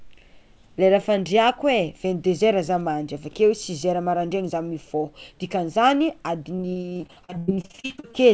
Lera fandriàko e vingt deux heure zah mandry avekeo six heure maraindraigna zah mifoh dikan'izany adin'ny adin'ny fito ake